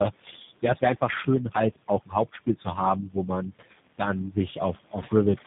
ja, es wäre einfach schön, halt auch ein Hauptspiel zu haben, wo man dann sich auf, auf Rivet